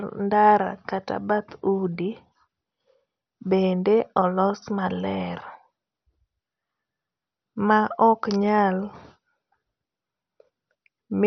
ndara kata bath udi bende olos maler. Ma ok nyal